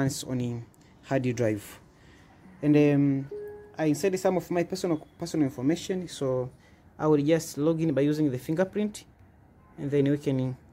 runs on a hard drive and um, I inserted some of my personal personal information so I will just log in by using the fingerprint and then we can